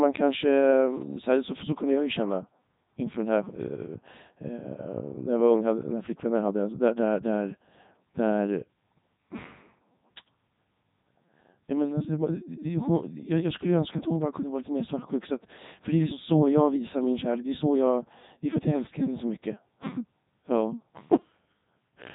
kanske... Så, här, så, så kunde jag ju känna inför den här... Eh, eh, när jag var ung, hade, den här flickvännen jag hade, där, där, där, där jag, menar, alltså, det, hon, jag, jag, skulle önska att hon bara kunde vara lite mer svartsjuk. Så att, för det är liksom så jag visar min kärlek. Det är så jag... Det är för att jag älskar henne så mycket. ja.